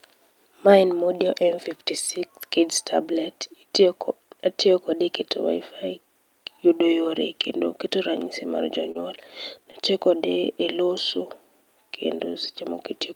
Ma en Modio M56 kids tablet. Itio ko itio kode e keto wifi yudo yore, kendo keto ranyisi mar jonyuol. kode e loso kendo seche moko itio